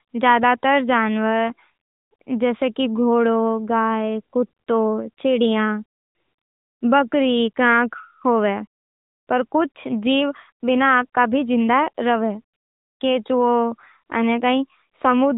ज्यादातर जनावरां, जइसे घोड़ा, गाय, कुत्ता, चिड़िया के आँख होवे, पर कुछ जीव बिना आँख के भी जिंदा रहवे। केंचुआ गोजर अने कुछ समुद्री